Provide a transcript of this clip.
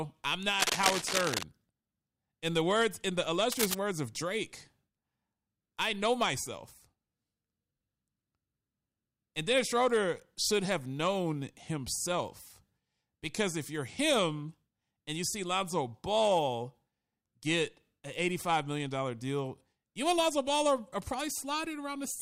I'm not Howard Stern. In the words, in the illustrious words of Drake, I know myself. And Dennis Schroeder should have known himself because if you're him and you see Lonzo Ball get an $85 million deal, you and Lonzo Ball are, are probably slotted around the